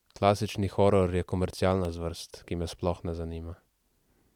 Klasični horor je komercialna zvrst, ki me sploh ne zanima.